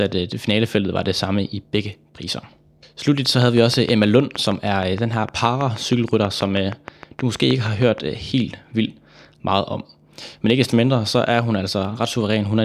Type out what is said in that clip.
at øh, det finalefeltet var det samme i begge priser. Slutligt så havde vi også øh, Emma Lund, som er øh, den her paracykelrytter, som øh, du måske ikke har hørt øh, helt vildt meget om. Men ikke desto mindre, så er hun altså ret suveræn. Hun har